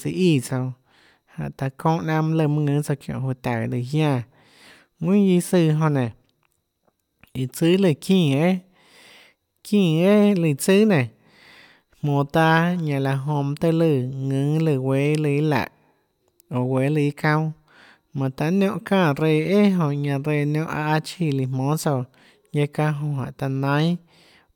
søã íã tsouã jánhå taã çoúnhã láhã mønâ lùã mønâ ðùnâ tsouã çiónhå juøå taùå lùã jiánã ðuinà guiâ søã jonã nénã iã tsùà lùã çínã eà çínã eà lùã tsùà nénå jmonå taâ ñanã laã jonã mønâ tøê lùã ðùnâ lùã guéâ iâ lùã iâ laùhå oå guéâ iâ lùã iâ çaunâ manã tahà niónhã çánã reã eà jonã ñanã reã niónhå aâ chíã iã jmónâ tsouã guiaâ çánhã jonã jánhå taã naínâ